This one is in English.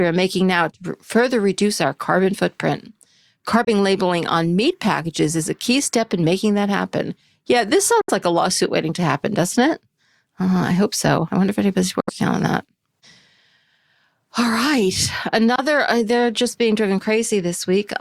are making now to further reduce our carbon footprint. Carbon labeling on meat packages is a key step in making that happen. Yeah, this sounds like a lawsuit waiting to happen, doesn't it? Uh, I hope so. I wonder if anybody's working on that. All right. Another, uh, they're just being driven crazy this week